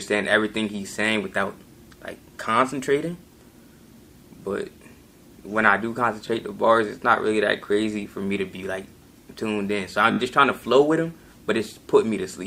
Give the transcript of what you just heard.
understand everything he's saying without, like, concentrating. But when I do concentrate the bars, it's not really that crazy for me to be like tuned in. So I'm just trying to flow with them, but it's putting me to sleep